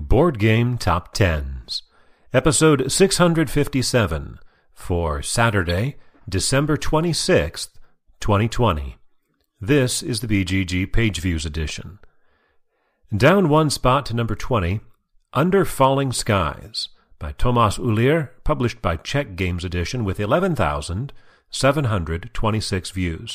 Board Game Top 10s, episode 657 for Saturday, December 26th, 2020. This is the BGG Page Views edition. Down one spot to number 20, Under Falling Skies by Thomas Uhlíř, published by Czech Games Edition with 11,726 views.